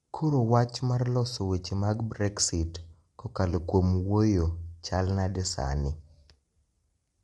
Koro wach mar loso weche mag brexit kokalo kuom wuoyo chal nade sani